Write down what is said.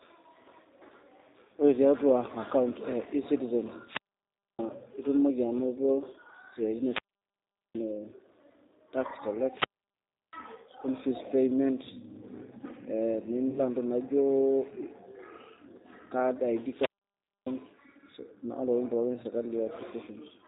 Ore tiatua account e e-citizen itumoki anoto isiaitin tax collection, school fees payment ,nila intokiting naijo ID ,ontokitin pookin esirkali applications.